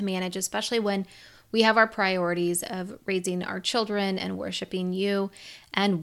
manage, especially when we have our priorities of raising our children and worshiping you and